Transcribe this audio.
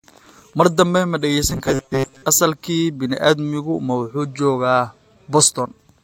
mar dambe ma dhegaysan kartid asalkii bini'aadmigu ma wuxuu joogaa Boston?